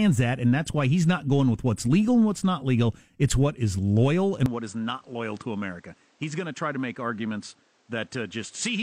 that, and that's why he's not going with what's legal and what's not legal. It's what is loyal and what is not loyal to America. He's going to try to make arguments that uh, just see